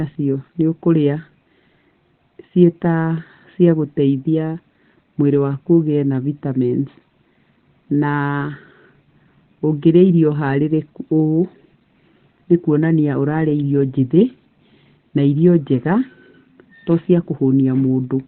nacio, nĩ ũkũrĩa ciĩ ta cia gũteithia mwĩrĩ wakũ ũgĩe na vitamins. Na ũngĩrĩa irio harĩrĩku ũũ, nĩ kũonania ũrarĩa irio njĩthĩ na irio njega, to cia kũhũnia mũndũ,